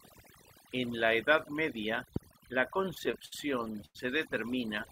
En la Edad Media, la concepción se determina